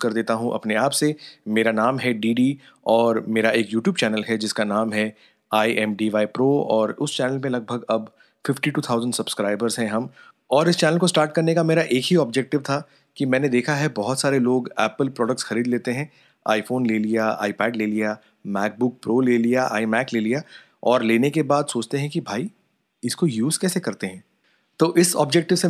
कर देता हूँ अपने आप से मेरा नाम है डी डी और मेरा एक यूट्यूब चैनल है जिसका नाम है I M D Y pro और उस चैनल में लगभग अब फिफ्टी टू थाउजेंड सब्सक्राइबर्स हैं हम और इस चैनल को स्टार्ट करने का मेरा एक ही ऑब्जेक्टिव था कि मैंने देखा है बहुत सारे लोग एप्पल प्रोडक्ट्स ख़रीद लेते हैं आईफोन ले लिया आईपैड ले लिया मैकबुक प्रो ले लिया आई मैक ले लिया और लेने के बाद सोचते हैं कि भाई इसको यूज़ कैसे करते हैं तो इस ऑब्जेक्टिव से